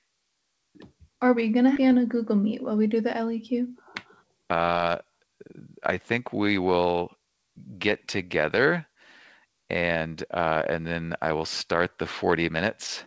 Are we gonna on a Google Meet while we do the LEQ? Uh, I think we will get together, and uh, and then I will start the forty minutes,